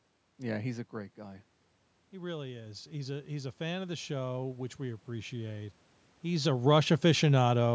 Yeah, he's a great guy. He really is. He's a he's a fan of the show, which we appreciate. He's a Rush aficionado,